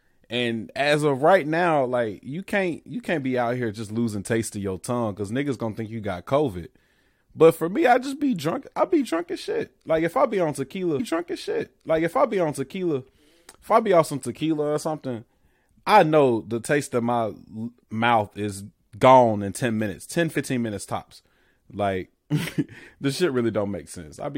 And as of right now, like you can't you can't be out here just losing taste to your tongue because niggas gonna think you got COVID. But for me, I just be drunk. I be drunk as shit. Like if I be on tequila, if I be off some tequila or something, I know the taste of my mouth is gone in 10 minutes, 10, 15 minutes tops. Like the shit really don't make sense. I